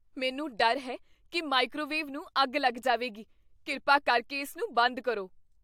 ਮੈਨੂੰ ਡਰ ਹੈ ਕੀ ਮਾਈਕ੍ਰੋਵੇਵ ਨੂੰ ਅੱਗ ਲੱਗ ਜਾਵੇਗੀ। ਕਿਰਪਾ ਕਰਕੇ ਇਸ ਨੂੰ ਬੰਦ ਕਰੋ।